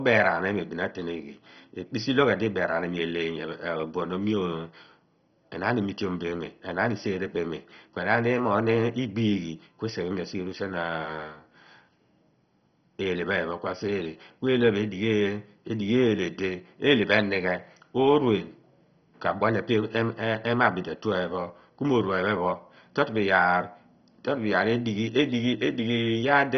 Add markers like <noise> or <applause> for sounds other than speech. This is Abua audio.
ubeeraan imi bin a teneghi. Ekpisi ilo di beeraan imi eeleeny ephen buan pho mi na mi tebo. Enaan imoogh ni igbeeghi kuisighe bo imi eru sien aa <hesitation> eelhe pho ephen pho kuaaseere kueeihe pho eephen pho edighi eelhe di enighe ooruen kadua ni ema abidi atue phen kumoru trotro bo iyaar edighi edighi edighi iyaar di